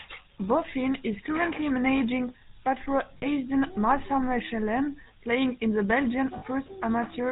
Boffin is currently managing Patro Eisden Maasmechelen playing in the Belgian First Amateur